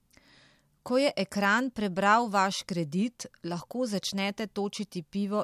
Ko je ekran prebral vaš kredit, lahko začnete točiti pivo